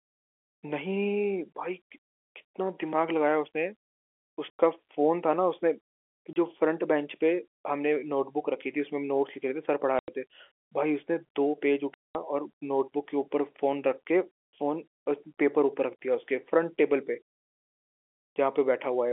नहीं भाई कि- कितना दिमाग लगाया उसने उसका फोन था ना उसने जो फ्रंट बेंच पे हमने नोटबुक रखी थी उसमें हम नोट्स लिख रहे थे सर पढ़ा थे भाई उसने दो पेज उठाया और नोटबुक के ऊपर फोन रख के फोन पेपर ऊपर रख दिया उसके फ्रंट टेबल पे जहाँ पे बैठा हुआ है